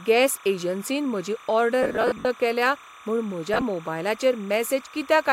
gas एजन्सीन म्हजी order रद्द केल्या म्हूण म्हज्या मोबायलचेर मॅसेज कित्याक